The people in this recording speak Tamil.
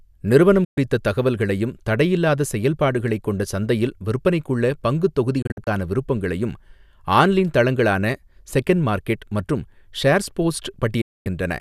நிறுவனம் குறித்தத் தகவல்களையும் தடையில்லாத செயல்பாடுகளைக் கொண்ட சந்தையில் விற்பனைக்குள்ள பங்குத் தொகுதிகளுக்கான விருப்பங்களையும் ஆன்லைன் தளங்களான செகண்ட்மார்க்கெட் மற்றும் ஷேர்ஸ்போஸ்ட் பட்டியலிடுகின்றன.